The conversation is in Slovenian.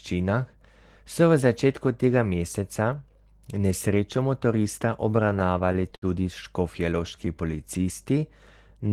okoliščinah so v začetku tega meseca nesrečo motorista obravnavali tudi škofjeloški policisti